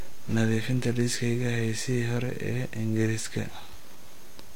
nadiifinta liiskaygii heesihii hore ee ingiriisiga